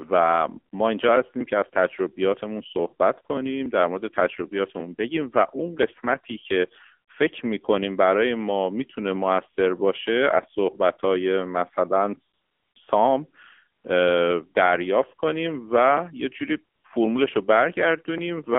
و ما اینجا هستیم که از تجربیاتمون صحبت کنیم در مورد تجربیاتمون بگیم و اون قسمتی که فکر میکنیم برای ما میتونه موثر باشه از صحبتهای مثلا سام دریافت کنیم و یه جوری فرمولش رو برگردونیم و